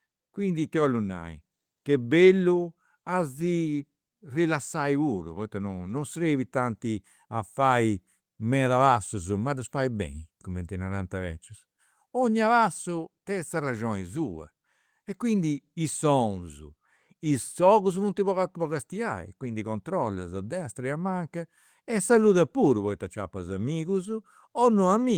Quindi ita 'ollu nai, che est bellu a si rilassai puru, poita non non serbit tanti a fai medas passus ma a ddus fai beni, cumenti narant i' becius. 'Onnia passu renit s'arraxioni sua, e quindi is sonus, is ogus funt po po castiai, quindi controllas a destra e a manca e saludas puru, poita aciapas amigus, o non